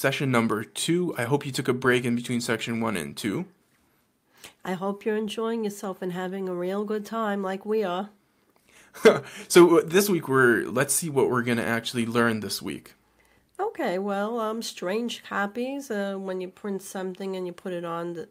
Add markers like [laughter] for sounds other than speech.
number two. I hope you took a break in between section one and two. I hope you're enjoying yourself and having a real good time like we are. [laughs] so, uh, this week, we're let's see what we're going to actually learn this week. Okay, well, um, strange copies, uh, when you print something and you put it on the,